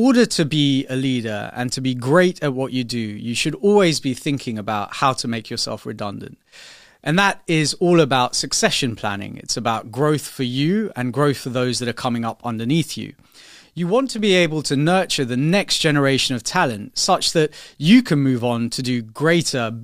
order to be a leader and to be great at what you do, you should always be thinking about how to make yourself redundant. And that is all about succession planning, it's about growth for you and growth for those that are coming up underneath you. You want to be able to nurture the next generation of talent such that you can move on to do greater,